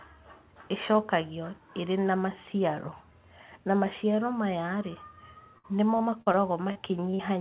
ĩcokagio ĩrĩ na maciaro na maciaro maya-rĩ, nĩmo makoragwo makĩnyihanyihia